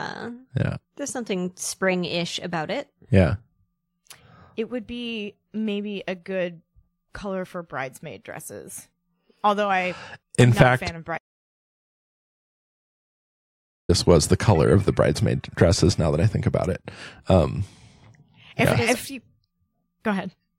yeah. Yeah. There's something spring ish about it. Yeah. It would be maybe a good color for bridesmaid dresses. Although I in fact, fan of bridesmaid this was the color of the bridesmaid dresses. Now that I think about it, um, if, yeah. if you Go ahead.